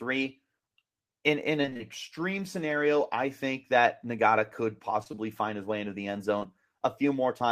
three. In, in an extreme scenario, I think that Ngata could possibly find his way into the end zone a few more times